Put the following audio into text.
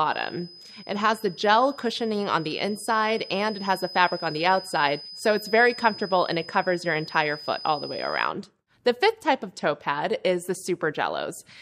bottom. It has the gel cushioning on the inside and it has the fabric on the outside, so it's very comfortable and it covers your entire foot all the way around. The fifth type of toe pad is the Super Gellows.